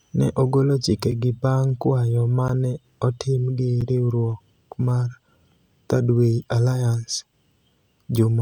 ne ogolo chike gi bang' kwayo mane otim gi riwruok mar Thirdway Alliance, juma